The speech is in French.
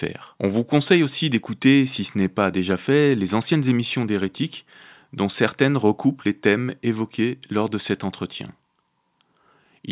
on vous conseille aussi d'écouter, si ce n'est pas déjà fait, les anciennes émissions d'Hérétique, dont certaines recoupent les thèmes évoqués lors de cet entretien. Il